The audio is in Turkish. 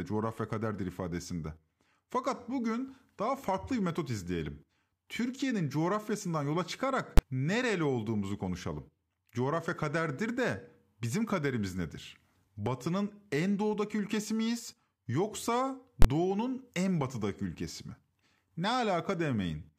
coğrafya kaderdir ifadesinde. Fakat bugün daha farklı bir metot izleyelim. Türkiye'nin coğrafyasından yola çıkarak nereli olduğumuzu konuşalım. Coğrafya kaderdir de bizim kaderimiz nedir? Batı'nın en doğudaki ülkesi miyiz yoksa doğunun en batıdaki ülkesi mi? Ne alaka demeyin.